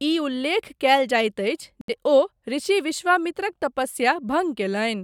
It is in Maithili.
ई उल्लेख कयल जाइत अछि जे ओ ऋषि विश्वामित्रक तपस्या भङ्ग कयलनि।